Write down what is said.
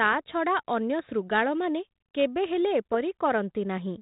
ତା’ଛଡ଼ା, ଅନ୍ୟ ଶୃଗାଳମାନେ, କେବେହେଲେ ଏପରି କରନ୍ତି ନାହିଁ ।